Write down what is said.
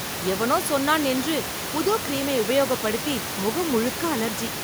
எவனோ சொன்னான் என்று புது கிரீம்யை உபாயகப்படுத்தி முகம் முழுக்க அலர்ஜி.